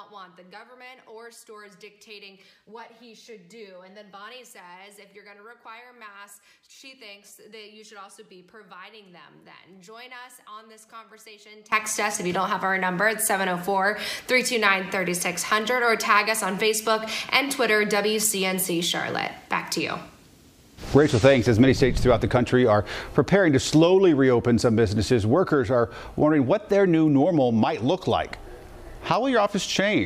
want the government or stores dictating what he should do. And then Bonnie says, if you're going to require masks, she thinks that you should also be providing them then. Join us on this conversation. Text us if you don't have our number. It's 704 329 3600 or tag us on Facebook and Twitter, WCNC Charlotte. Back to you. Rachel, thanks. As many states throughout the country are preparing to slowly reopen some businesses, workers are wondering what their new normal might look like. How will your office change?